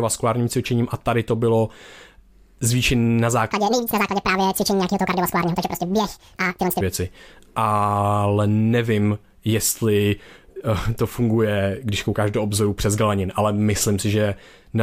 kardiovaskulárním cvičením a tady to bylo zvýšen na základě, nejvíc na základě právě cvičení nějakého toho kardiovaskulárního, takže prostě běh, a tyhle ty věci. Ale nevím, jestli eh, to funguje, když koukáš do obzoru přes galanin, ale myslím si, že na